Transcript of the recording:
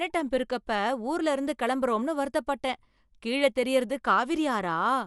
பதினெட்டாம் பெருக்கப்ப ஊர்ல இருந்து கெளம்பறோம்னு வருத்தப்பட்டேன், கீழ தெரியறது காவிரி ஆறா?